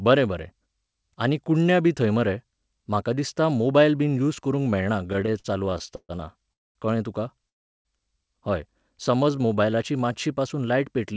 बरें, बरें. आनी कुडण्या बी थंय मरे, म्हाका दिसता मोबायलबीन यूज करूंक मेळना गडे चालू आसतना, कळ्ळें तुका? हय, समज मोबायलाची मातशीपासून लायट पेटली,